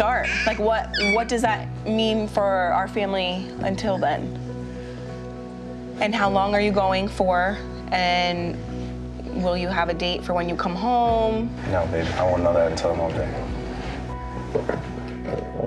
start? Like what what does that mean for our family until then? And how long are you going for? And will you have a date for when you come home? No, babe, I won't know that until I'm